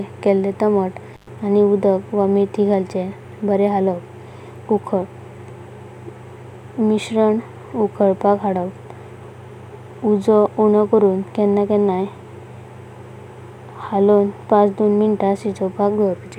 केलं टोमाट आनी उदक वा मेथो घालचों बरेम हलवाप। उकलपाक हादप मिश्रन उकलपाक हादप। उज्जो उनो करुन केणां केन्ना हलोवण पञ्च-दों मिंता शिजोवापाक दोवार्चे।